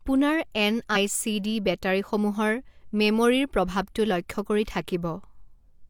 আপোনাৰ এন.আই.চি.ডি. বেটাৰিসমূহৰ মেম'ৰিৰ প্ৰভাৱটো লক্ষ্য কৰি থাকিব।